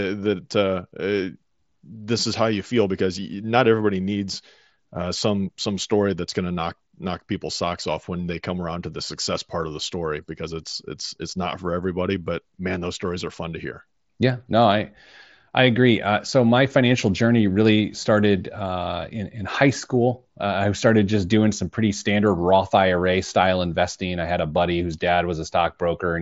that that uh, uh, this is how you feel because not everybody needs uh, some some story that's going to knock knock people's socks off when they come around to the success part of the story because it's it's it's not for everybody. But man, those stories are fun to hear. Yeah, no, I I agree. Uh, so my financial journey really started uh, in, in high school. Uh, I started just doing some pretty standard Roth IRA style investing. I had a buddy whose dad was a stockbroker, and